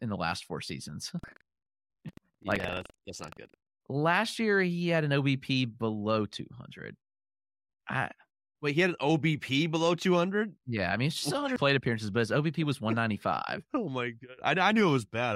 in the last four seasons. like, yeah, that's, that's not good. Last year, he had an OBP below 200. I, Wait, he had an OBP below 200? Yeah, I mean, it's just 123 plate appearances, but his OBP was 195. oh my god, I, I knew it was bad.